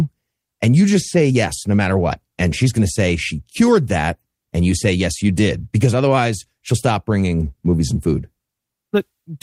And you just say yes, no matter what. And she's going to say she cured that. And you say, yes, you did. Because otherwise, she'll stop bringing movies and food. Look,